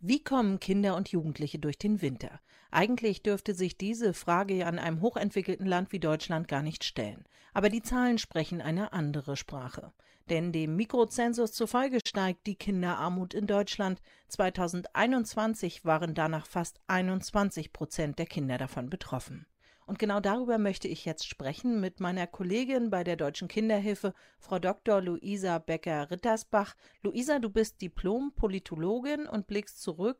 Wie kommen Kinder und Jugendliche durch den Winter? Eigentlich dürfte sich diese Frage an einem hochentwickelten Land wie Deutschland gar nicht stellen. Aber die Zahlen sprechen eine andere Sprache. Denn dem Mikrozensus zufolge steigt die Kinderarmut in Deutschland. 2021 waren danach fast 21 Prozent der Kinder davon betroffen. Und genau darüber möchte ich jetzt sprechen mit meiner Kollegin bei der Deutschen Kinderhilfe, Frau Dr. Luisa Becker-Rittersbach. Luisa, du bist Diplom-Politologin und blickst zurück